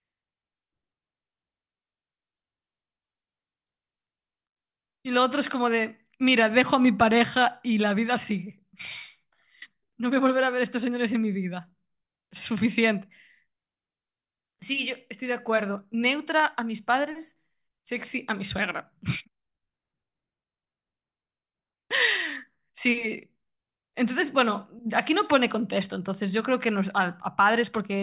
Y lo otro es como de, mira, dejo a mi pareja y la vida sigue. No voy a volver a ver a estos señores en mi vida. Suficiente. Sí, yo estoy de acuerdo. Neutra a mis padres, sexy a mi suegra. Sí. Entonces, bueno, aquí no pone contexto, entonces yo creo que nos, a, a padres porque